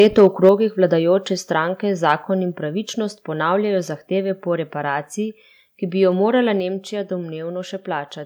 leto v krogih vladajoče stranke Zakon in pravičnost ponavljajo zahteve po reparaciji, ki bi jo morala Nemčija domnevno še plačati.